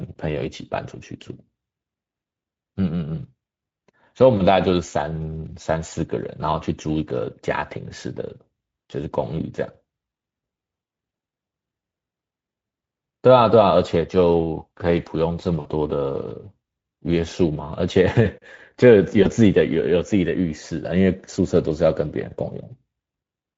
朋友一起搬出去住，嗯嗯嗯，所以我们大概就是三三四个人，然后去租一个家庭式的就是公寓这样。对啊，对啊，而且就可以不用这么多的约束嘛，而且 就有有自己的有有自己的浴室啊，因为宿舍都是要跟别人共用。